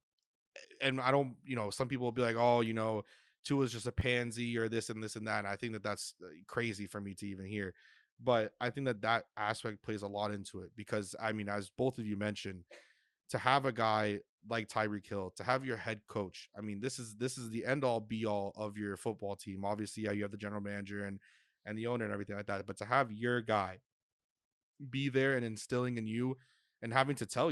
and i don't you know some people will be like oh you know Tua's just a pansy or this and this and that and i think that that's uh, crazy for me to even hear but I think that that aspect plays a lot into it because I mean, as both of you mentioned, to have a guy like Tyreek Hill, to have your head coach, I mean, this is this is the end all be all of your football team. Obviously, yeah, you have the general manager and and the owner and everything like that, but to have your guy be there and instilling in you and having to tell